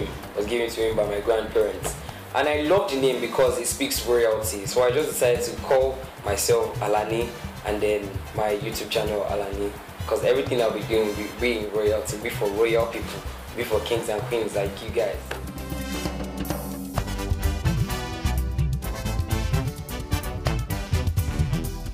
was given to me by my grandparents. And I love the name because it speaks royalty. So I just decided to call myself Alani and then my YouTube channel Alani. Because everything I'll be doing will be in royalty, be for royal people, be for kings and queens like you guys.